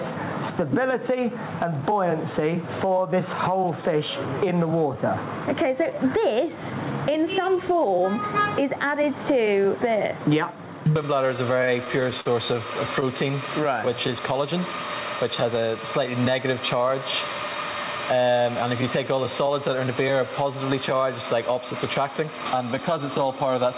stability and buoyancy for this whole fish in the water. Okay, so this, in some form, is added to the... Yeah. blood bladder is a very pure source of protein, right. which is collagen, which has a slightly negative charge um, and if you take all the solids that are in the beer are positively charged, it's like opposites attracting. And because it's all part of that